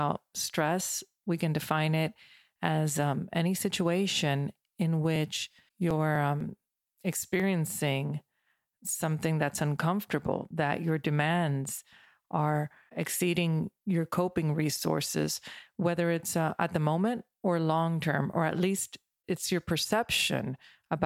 about? Stress, we can define it as um, any situation in which you're um, experiencing something that's uncomfortable, that your demands, are exceeding your coping resources, whether it's uh, at the moment or long term, or at least it's your perception